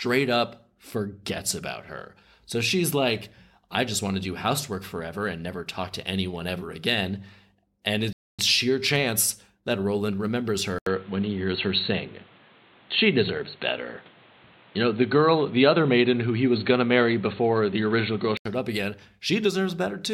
straight up forgets about her. So she's like, I just want to do housework forever and never talk to anyone ever again. And it's sheer chance that Roland remembers her when he hears her sing. She deserves better. You know, the girl, the other maiden who he was going to marry before the original girl showed up again, she deserves better